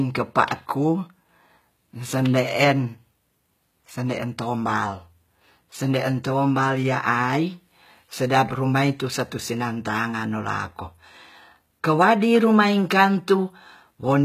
kepa'ku sende'en sende'en tombal, sende'en tombal ya ai sedap rumaitu satu senam tangan nulako kewadi rumaing kantu